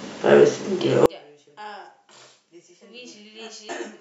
privacy your own decision decision to make